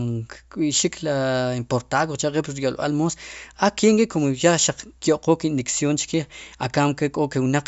importaad kujcha'qe chee pur yoolb'al moos a kenk'i xaq kyo'qook inyeksyoon chkiij a kambie ke k'o ke wnaq